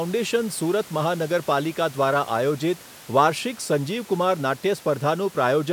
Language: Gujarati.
ફાઉન્ડેશન સુરત મહાનગરપાલિકા દ્વારા આયોજિત વાર્ષિક સંજીવ કુમાર નાટ્ય સ્પર્ધાનું પ્રાયોજક